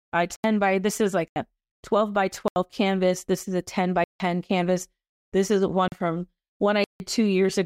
I 10 by, this is like a 12 by 12 canvas. This is a 10 by 10 canvas. This is one from one I did two years